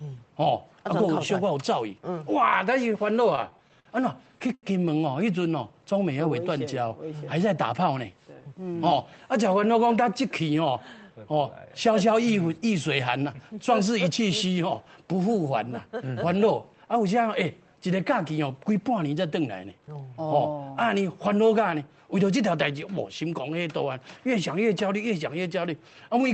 嗯。哦。都我，小可有造诣。嗯。哇，他有欢乐啊！啊喏，去金门哦，一尊哦，中美要会断交，还在打炮呢。嗯。哦，啊小欢乐讲他即起哦，哦，潇潇易易水寒呐，壮士一去兮哦，不复还呐，欢乐啊！我讲哎。一个假期哦，几半年才回来呢。哦哦，啊你烦恼个呢，为着这条代志，我心狂很多啊，越想越焦虑，越想越焦虑。啊，每